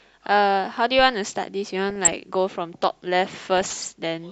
uh how do you want to start this you want like go from top left first then